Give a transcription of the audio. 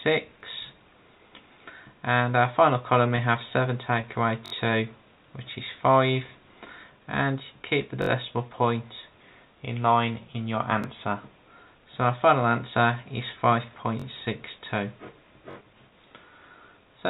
6. And our final column we have 7 takeaway 2, which is 5. And keep the decimal point in line in your answer. So our final answer is 5.62. So